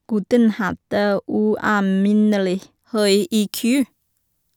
Gutten hadde ualminnelig høy IQ.